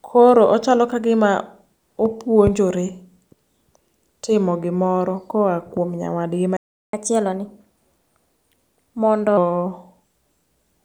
Koro ochalo ka gi ma opuonjore timo gi moro koaa kuom nyawadgi ma chielo ni mondo